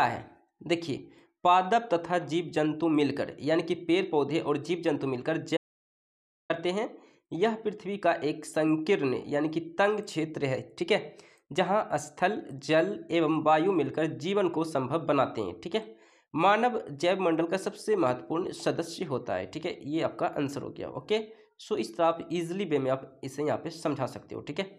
है देखिए पादप तथा जीव जंतु मिलकर यानी कि पेड़ पौधे और जीव जंतु मिलकर जैव करते हैं यह पृथ्वी का एक संकीर्ण यानी कि तंग क्षेत्र है ठीक है जहाँ स्थल जल एवं वायु मिलकर जीवन को संभव बनाते हैं ठीक है मानव जैव मंडल का सबसे महत्वपूर्ण सदस्य होता है ठीक है ये आपका आंसर हो गया ओके सो इस तरह आप इजिली वे में आप इसे यहाँ पे समझा सकते हो ठीक है